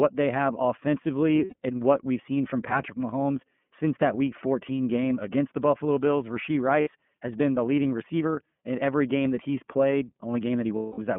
what they have offensively and what we've seen from Patrick Mahomes since that Week 14 game against the Buffalo Bills. Rashee Rice has been the leading receiver in every game that he's played. Only game that he was that